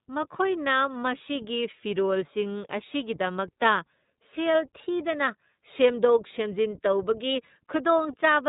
ꯃꯈꯣꯏꯅ ꯃꯁꯤꯒꯤ ꯐꯤꯔꯣꯜꯁꯤꯡ ꯑꯁꯤꯒꯤꯗꯃꯛꯇ ꯁꯦꯜ ꯊꯤꯗꯅ ꯁꯦꯝꯗꯣꯛ ꯁꯦꯝꯖꯤꯟ ꯇꯧꯕꯒꯤ ꯈꯨꯗꯣꯡꯆꯥꯕ